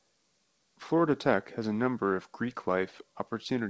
Florida Tech has a number of Greek life opportunities